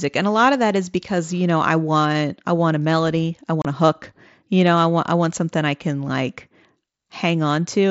and a lot of that is because you know I want I want a melody, I want a hook, you know I want I want something I can like hang on to.